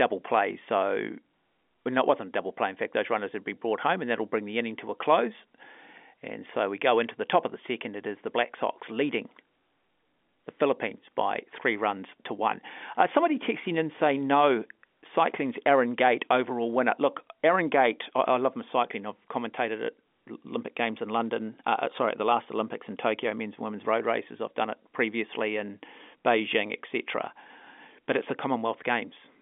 double play. So well, no, it wasn't a double play. In fact, those runners would be brought home, and that'll bring the inning to a close. And so we go into the top of the second. It is the Black Sox leading the Philippines by three runs to one. Uh, somebody texting in saying, no, cycling's Aaron Gate overall winner. Look, Aaron Gate, I, I love my cycling. I've commentated it Olympic Games in London, uh, uh, sorry, the last Olympics in Tokyo, men's and women's road races. I've done it previously in Beijing, etc. But it's the Commonwealth Games.